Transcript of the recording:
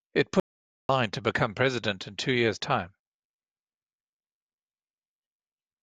It puts line to become president in two years' time.